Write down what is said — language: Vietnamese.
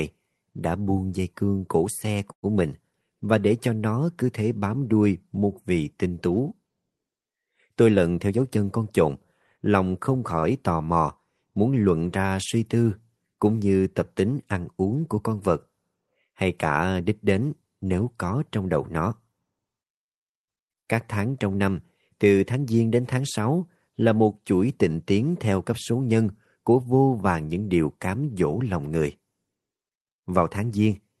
đã buông dây cương cổ xe của mình và để cho nó cứ thế bám đuôi một vị tinh tú. Tôi lần theo dấu chân con trộn, lòng không khỏi tò mò, muốn luận ra suy tư, cũng như tập tính ăn uống của con vật hay cả đích đến nếu có trong đầu nó. Các tháng trong năm, từ tháng Giêng đến tháng 6 là một chuỗi tịnh tiến theo cấp số nhân của vô vàng những điều cám dỗ lòng người. Vào tháng Giêng,